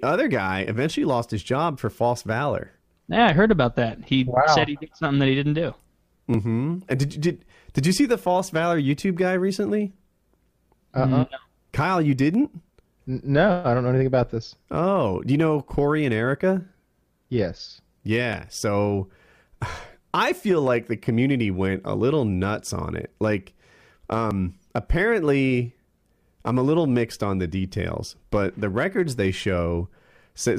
other guy eventually lost his job for false valor. Yeah, I heard about that. He wow. said he did something that he didn't do. Mm-hmm. And did did did you see the false valor YouTube guy recently? uh huh. No. Mm-hmm. Kyle, you didn't? No, I don't know anything about this. Oh, do you know Corey and Erica? Yes. Yeah. So, I feel like the community went a little nuts on it. Like um, apparently, I'm a little mixed on the details, but the records they show. So,